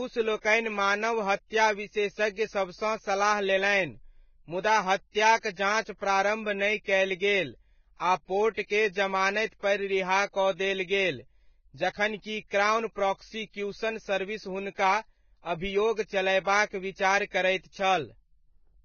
लोकनि मानवहत्या विशेषज्ञ सबसँ सलाह लेलनि मुदा हत्याक जाँच प्रारम्भ नहि कयल गेल आ पोर्टकेँ जमानतिपर रिहा कऽ देल गेल जखनकि क्राउन प्रॉसिक्यूशन सर्विस हुनका अभियोग चलयबाक विचार करैत छल।